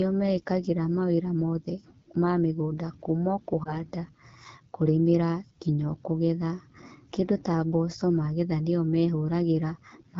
nĩo meĩkagĩra maũndũ mothe ma mĩgũnda kuma o kũhanda, kũrĩmĩra, nginya o kũgetha. kĩndũ ta mboco magetha nĩo mehũragĩra,